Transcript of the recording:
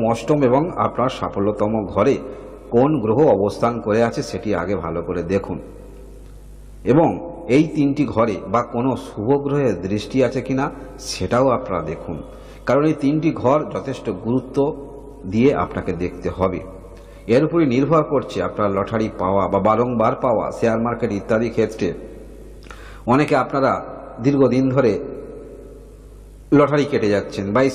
অষ্টম এবং আপনার সাফল্যতম ঘরে কোন গ্রহ অবস্থান করে আছে সেটি আগে ভালো করে দেখুন এবং এই তিনটি ঘরে বা কোনো শুভ গ্রহের দৃষ্টি আছে কি না সেটাও আপনারা দেখুন কারণ এই তিনটি ঘর যথেষ্ট গুরুত্ব দিয়ে আপনাকে দেখতে হবে এর উপরে নির্ভর করছে আপনার লটারি পাওয়া বা বারংবার পাওয়া শেয়ার মার্কেট ইত্যাদি ক্ষেত্রে অনেকে আপনারা দীর্ঘদিন ধরে লটারি কেটে যাচ্ছেন বা এই